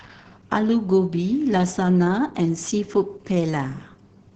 Alu Gobi Lasagna and seafood Paella